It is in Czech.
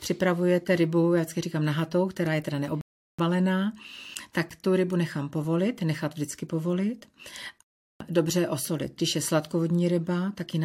připravujete rybu, já vždycky říkám nahatou, která je teda neobalená, tak tu rybu nechám povolit, nechat vždycky povolit dobře osolit. Když je sladkovodní ryba, tak ji